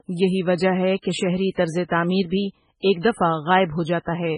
یہی وجہ ہے کہ شہری طرز تعمیر بھی ایک دفعہ غائب ہوجاتا ہے ۔